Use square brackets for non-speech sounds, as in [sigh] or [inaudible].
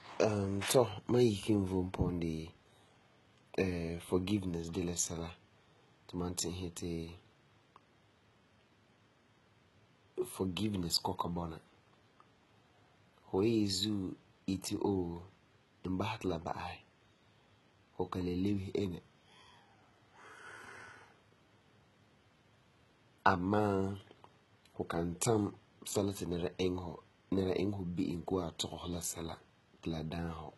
tɔ, ma isege n vom puan dee, [hesitation] forgiveness de la sɛla ti ma ti'isɛ ti forgiveness kɔ'ɔm ka bɔna. Fu wa yezu yeti ohh n basɛ ti la ba'asɛ amaa fu kan tam sɛla ti nɛra iŋɛ fu, koo a tɔgɛ fu la sɛla ti la daam